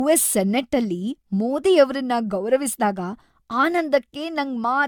US. ಸೆನೆಟ್ಟಲ್ಲಿ ಮೋದಿಯವ್ರನ್ನ ಗೌರವಿಸ್ದಾಗ‌ ಆನಂದಕ್ಕೆ ನಂಗ್ ಮಾತೇ